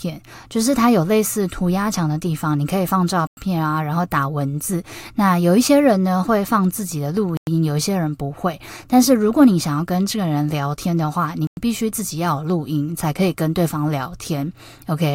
片，就是它有类似涂鸦墙的地方，你可以放照片啊，然后打文字。那有一些人呢会放自己的录音，有一些人不会。但是如果你想要跟这个人聊天的话，你必须自己要有录音才可以跟对方聊天，OK。